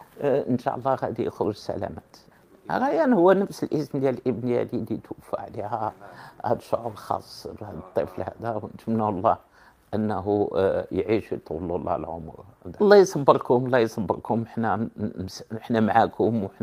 آه، ان شاء الله غادي يخرج سلامات ريان هو نفس الاسم ديال الابن ديالي اللي توفى عليها هذا الشعور خاص بهذا الطفل هذا ونتمنى الله انه آه، يعيش ويطول الله العمر الله يصبركم الله يصبركم حنا حنا معاكم وحنا